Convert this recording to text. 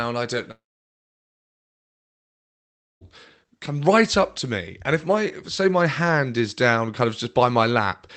I don't know, come right up to me, and if my say my hand is down, kind of just by my lap,